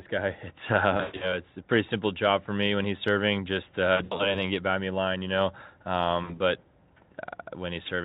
this guy, it's uh, you know it's a pretty simple job for me when he's serving. Just uh, don't let anything get by me line, you know. Um, but when he's serving,